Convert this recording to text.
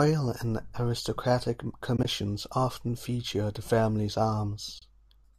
Royal and aristocratic commissions often feature the family's arms.